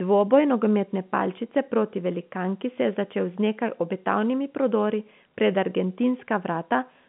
Dvoboj nogometne palčice proti velikanki se je začel z nekaj obetavnimi prodori pred argentinska vrata,